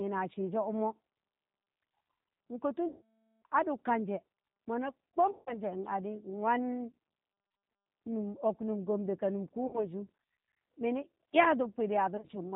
na sizo ukmo. Nkotunta aduk kanjẹ mona n'kpom kanjẹ n'adi n'wan ok num Gombe ka num kumo ju, mini yạadu pidi yadun sum mo